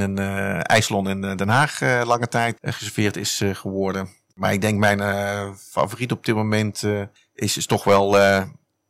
een ijslon in Den Haag lange tijd geserveerd is geworden. Maar ik denk mijn eh, favoriet op dit moment eh, is, is toch wel eh,